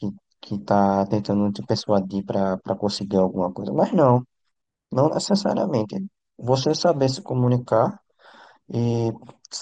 Que, que tá tentando te persuadir para para conseguir alguma coisa. Mas não. Não necessariamente. Você saber se comunicar e